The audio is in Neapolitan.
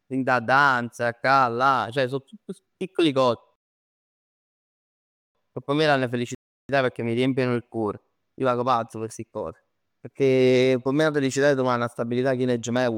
Rita a danza, accà, allà. Ceh so tutte ste piccole cose che p' me danno felicità, pecchè mi riempiono il cuore. Ij vag pazzo p' sti cose, pecchè p' me 'a felicità è 'a truvà 'a stabilità che nun agg maj